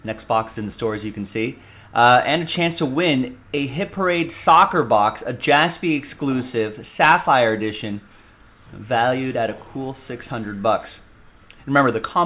Next box in the store, as you can see. Uh, and a chance to win a Hit Parade soccer box, a Jaspie exclusive Sapphire Edition, valued at a cool 600 bucks. Remember, the combo